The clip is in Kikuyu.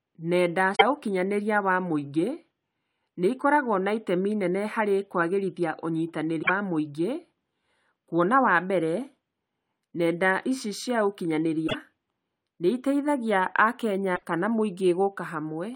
Ng'enda ũkinyanĩria wa mũingĩ nĩikoragwo na itemi inene harĩ kwagĩrithia ũnyitanĩri wa mũingĩ kwona wa mbere ng'enda ici cia ũkinyanĩria nĩ ĩteithagia Akenya kana mũingĩ gũka hamwe.